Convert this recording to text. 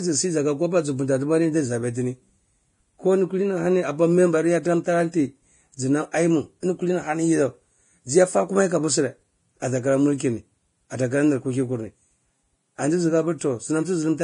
zisi zaka kwapa zi punta tibwani ndi zabetini keh eni kulini hani apa member yarn am tar anti ji nam imu kulini ani yidau, ziyah fa kwume kabu si de afa khira mulkirni afa khara nir kuhi kur ni anti zi napir toh finam suwa